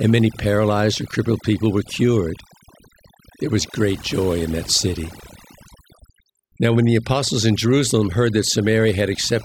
and many paralyzed or crippled people were cured. There was great joy in that city. Now, when the apostles in Jerusalem heard that Samaria had accepted